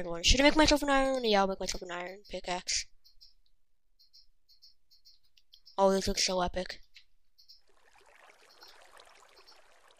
one. Should I make myself an iron one? Yeah, I'll make myself an iron pickaxe. Oh, this looks so epic.